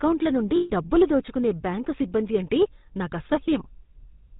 ఎకౌంట్ల నుండి డబ్బులు దోచుకునే బ్యాంకు సిబ్బంది అంటే నాకసహ్యం.